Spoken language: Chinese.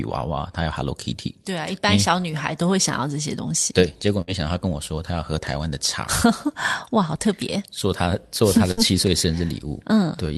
娃娃，他要 Hello Kitty。对啊，一般小女孩都会想要这些东西。对，结果没想到他跟我说他要喝台湾的茶，哇，好特别！说他做他的七岁生日礼物，嗯，对，一